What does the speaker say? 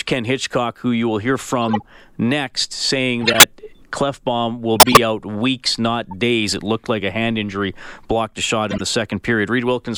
Ken Hitchcock, who you will hear from next, saying that Klefbom will be out weeks, not days. It looked like a hand injury blocked a shot in the second period. Reed Wilkins,